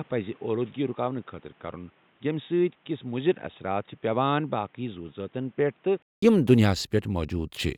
پَزِ یہِ اولوٗدگی رُکاونہٕ خٲطرٕ کَرُن ییٚمہِ سۭتۍ کُس مُضِر اَثرات چھِ پیٚوان باقٕے زُو زٲژَن پٮ۪ٹھ تہِ یِم دُنیاہَس پٮ۪ٹھ موجوٗد چھِ